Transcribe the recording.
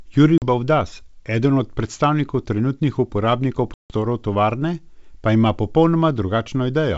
Jurij Bavdaz, eden od predstavnikov trenutnih uporabnikov prostorov tovarne pa ima popolnoma drugačno idejo.